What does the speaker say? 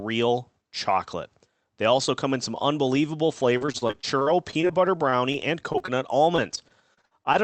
real chocolate. They also come in some unbelievable flavors like churro, peanut butter brownie, and coconut almond. I don't